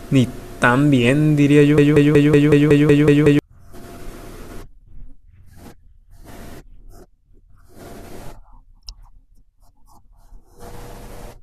ni tan bien, diría yo.